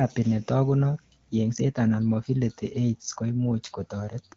therapy netogunot, yengset anan mobility aids koimuch kotoret